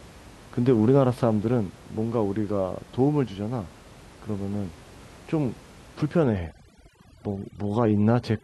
근데 우리나라 사람들은 뭔가 우리가 도움을 주잖아. 그러면은 좀 불편해해. 뭐, 뭐가 있나? 쟤